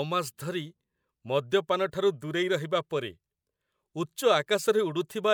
ମାସ ଧରି ମଦ୍ୟପାନ ଠାରୁ ଦୂରେଇ ରହିବା ପରେ, ଉଚ୍ଚ ଆକାଶରେ ଉଡ଼ୁଥିବା